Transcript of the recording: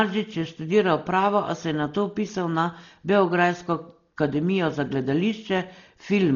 Samardžić je študiral pravo, a se je nato vpisal na beograjsko Akademijo za gledališče, film,